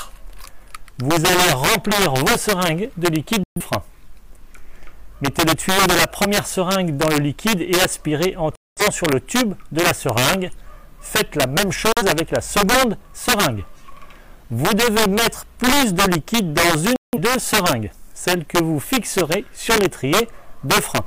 vous allez remplir vos seringues de liquide frein. Mettez le tuyau de la première seringue dans le liquide et aspirez en tirant sur le tube de la seringue. Faites la même chose avec la seconde seringue. Vous devez mettre plus de liquide dans une deux seringues, celle que vous fixerez sur l'étrier de frein.